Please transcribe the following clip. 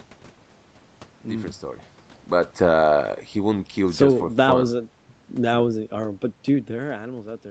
Different mm. story but uh, he wouldn't kill so just for that fun. was that was our. But dude, there are animals out there